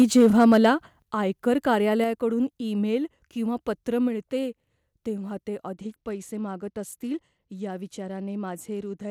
जेव्हा मला आयकर कार्यालयाकडून ईमेल किंवा पत्र मिळते, तेव्हा ते अधिक पैसे मागत असतील या विचाराने माझे हृदय